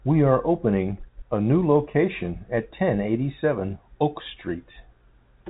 We are opening the a new location at ten eighty-seven Oak Street.